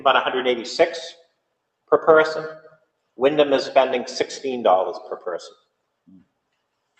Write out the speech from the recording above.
about 186 per person. Windham is spending $16 per person.